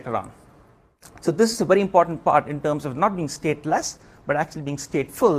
later on. So, this is a very important part in terms of not being stateless, but actually being stateful